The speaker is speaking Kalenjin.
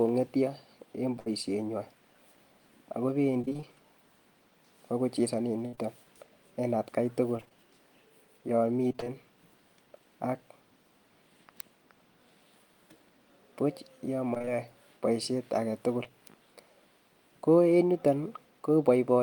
kakong'etio eng boisienywa. Ako bendi koba kochesanen yuto en atkai tugul yon miten ak buch ya mayae boisiet age tukul. Ko en yuton ,ko iboiboitei